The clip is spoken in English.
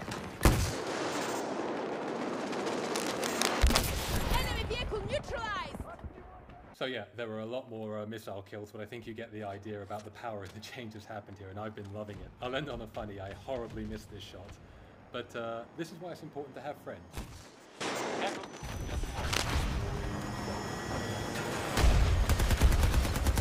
So yeah, there were a lot more uh, missile kills, but I think you get the idea about the power and the change that's happened here, and I've been loving it. I'll end on a funny, I horribly missed this shot. But uh, this is why it's important to have friends.